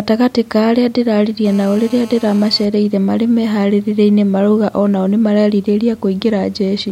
Gatagatĩ ka arĩa ndĩraaririe nao rĩrĩa ndĩramaceereire marĩ meharĩrĩria-ini marauga onao nĩmarerirĩria kũingĩra jeshi.